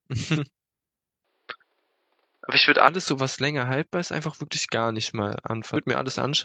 Aber ich würde alles, so was länger haltbar ist, einfach wirklich gar nicht mal anfassen. würde mir alles anschauen